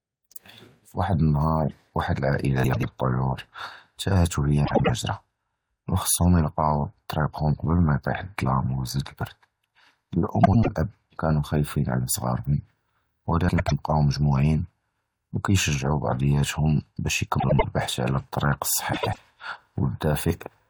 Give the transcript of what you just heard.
וַחַד נַהָאר וַחַד הַעַאִילַה דִיַּל הַטּוּיוּר תַּהְתוּ וְהִיָּא מְהַאגֶ'רָה וְחַסְהוּם יַלְקַאוּ תְּרוּקְהוּם בְּלָא מַא יִטִיח הַזְזָל וְיַזִיד הַבַּרְד, הָאֵם וְהָאָבּ קַאנְוּ חַאִיפִין עַל סְגַּארְהוּם וּלַקִין בְּקָּאוּ מְגֻמוּעִין וְקִיְשַגְּעוּ בַּעְדְיַאתְהוּם בַּאש יִכְמְלוּ הַבַּחְת עַל הַתְּרוּק הַצָּחִیح וְהַדַּאפֵא